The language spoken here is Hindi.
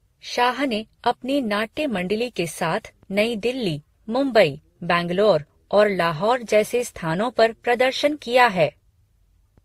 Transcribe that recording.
शाह ने अपनी नाट्य मंडली के साथ नई दिल्ली, मुंबई, बैंगलोर और लाहौर जैसे स्थानों पर प्रदर्शन किया है।